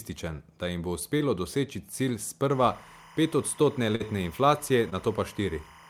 optimističen, da jim bo uspelo doseči cilj sprva petodstotne letne inflacije, nato pa štiri.